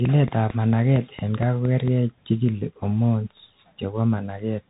chikilet ab managet en kaa kokergei chikili hormones chebo managet